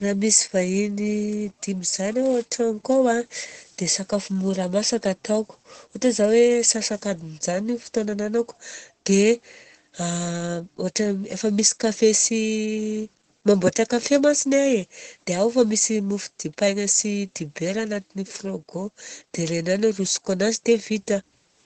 Raha misy vahiny dimy izany ao atragnoko ao a dia sakafo mora masaka ataoko. Ohatra izao hoe asasakadiny izany fotoana ananako dia efa misy café sy mamboatra café mantsy iaho e. Dia ao efa mofo dipaigna sy dibera agnatin'ny frego. Dia iregny ihany arosoko anazy dia vita.